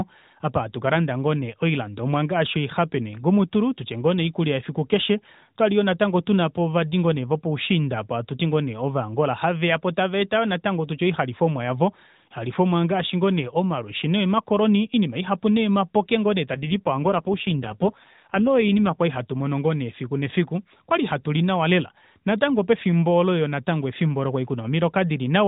apa hatu kalanda oilandomwa ngaashi oiihape noingumutulu tutye ngoo nee oikulya yefiku keshe otwali yoo tunapo natango vopushiinda aapa hatuti ngoo nee ovaangola haveyapo tava eta yoo natango oilandifomwa yavo oilandifomwa ongaashi omalwishi nee maccoroni oinima ihapu nomapoke tadidi poangola poushiinda hano oyo oinima kwali hatumono ngoo nee efiku nefiku okwali hatu linawa lela natango pefimbo olo olo efimbo kwali kuna omiloka dilinawa